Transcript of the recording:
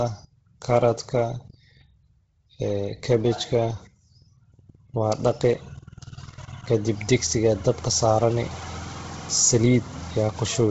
karatka, cabbage ka waa dhaqi, kadib digsigaa dabka saarani, saliid ayaa ku shubi